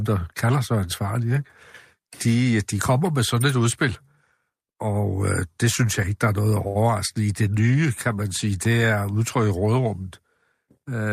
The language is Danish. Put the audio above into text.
der kalder sig ansvarlige, ikke? De, de kommer med sådan et udspil. Og øh, det synes jeg ikke, der er noget overraskende i. Det nye, kan man sige, det er udtryk i rådrummet. Øh,